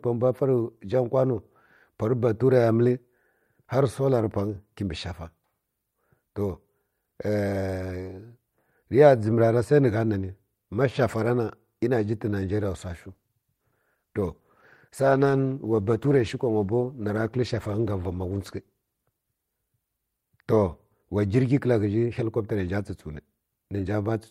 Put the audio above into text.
pwə tari dan kwano pwari baturə ya məl har sola rə pwang mbi shafa to rə ya dʒə rara sai ni gha nani ma shafa ra na ina ji tə nigeria sa shiw to sa’a nan wa bature shi na kwa ma bow na rə kəl nga ra makutsəkə to wa dərgi kəl ghə nji hall kwmabə ta nə nja tsə-tsəw ni ni nja va’ tsə-tsəw